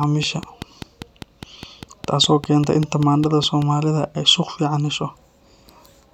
macaamiisha, taas oo keenta in tamandhada Soomaalida ay suuq fiican hesho,